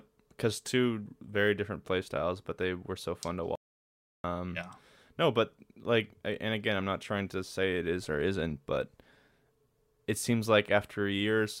because two very different play styles, but they were so fun to Um, yeah. No, but like, and again, I'm not trying to say it is or isn't, but it seems like after a year or so